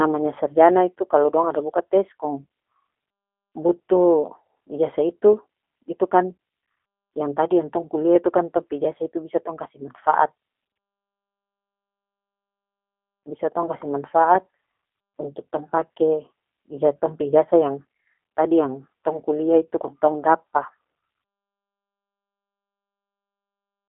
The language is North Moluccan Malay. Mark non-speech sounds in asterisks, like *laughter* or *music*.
namanya sarjana itu kalu dong ada buka tes kong butuh ijasah itu itu kan yang tadi yang tong kuliah itu kan tong pe ijasah itu bisa tong kase manfaat bisa tong kase manfaat untuk tong pake *unintelligible* tong pe ijasah yang tadi yang tong kuliah itu kong tong dapa.